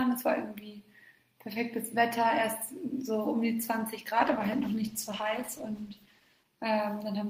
Es war irgendwie perfektes Wetter, erst so um die 20 Grad, aber halt noch nicht zu heiß. Und, ähm, dann haben